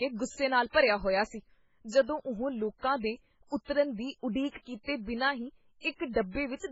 ਗੁੱਸੇ ਨਾਲ ਭਰਿਆ ਹੋਇਆ ਸੀ ਜਦੋਂ ਉਹ ਲੋਕਾਂ ਦੇ ਉਤਰਨ ਦੀ ਉਡੀਕ ਕੀਤੇ ਬਿਨਾਂ ਹੀ ਇੱਕ ਡੱਬੇ ਵਿੱਚ